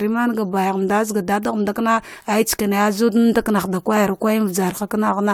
man ga baigh manda gi daga manda kana lujana zada ka kurukuyan ujaha,